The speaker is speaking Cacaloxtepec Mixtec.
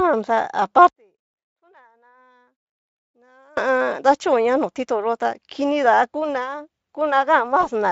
ta aparte kuna ná na a an. nachoña no titó xó ta kini da kuna kuna ga mas ná,